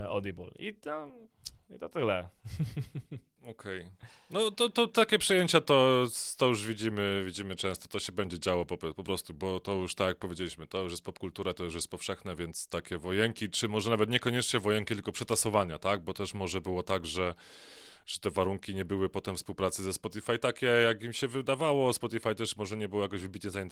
Audible i tam i to tyle. Okej. Okay. No to, to takie przyjęcia to, to już widzimy, widzimy często, to się będzie działo po, po prostu, bo to już tak jak powiedzieliśmy, to już jest popkultura, to już jest powszechne, więc takie wojenki, czy może nawet niekoniecznie wojenki, tylko przetasowania, tak? Bo też może było tak, że że te warunki nie były potem współpracy ze Spotify takie, jak im się wydawało. Spotify też może nie było jakoś wybitnie